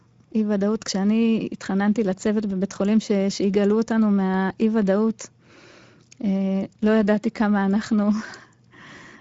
אי-ודאות. כשאני התחננתי לצוות בבית חולים ש... שיגאלו אותנו מהאי-ודאות, אה, לא ידעתי כמה אנחנו,